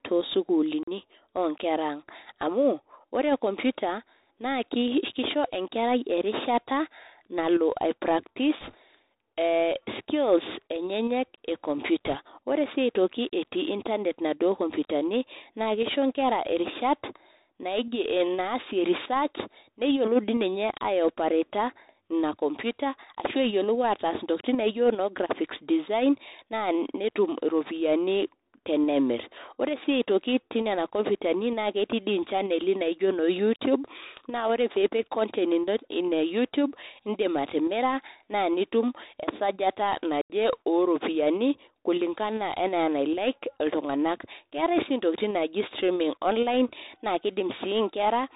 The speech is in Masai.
toosukuulini oonkera ang. Amu ore kompita naa naa keisho enkerai erishata nalo aiprakitis skills enyenyek e koimpita. Ore sii aitoki etii intanet naduo kompitani naa keisho nkera irishat naasie research neyiolou dii ninye aiopareta ina kompita ashuu eyiolou ataas ntokitin naijio graphics Design naa netum iropiyiani tenemir. Ore siiaitoki tenena kompitani naa ketii inchaneli najio noo yutube naa ore piipik content ino ine indim atimira naa nitum esajata naje oropiyiani kulingana anaa enailike iltunganak. Keetai siininye enaji steaming online naakeidim sii nkera